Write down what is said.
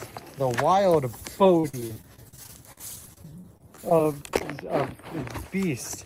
The wild Bodie of, of beast